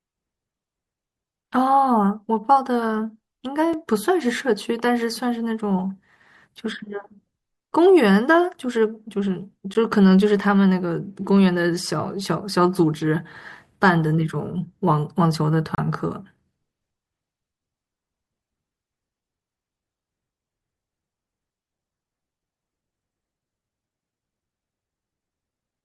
哦，我报的应该不算是社区，但是算是那种，就是公园的，就是就是就是可能就是他们那个公园的小小小组织办的那种网网球的团课。